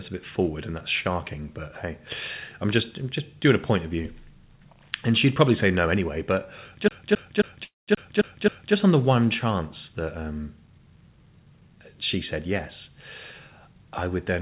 that's a bit forward and that's sharking, but hey, I'm just I'm just doing a point of view. And she'd probably say no anyway, but just on the one chance that um, she said yes, I would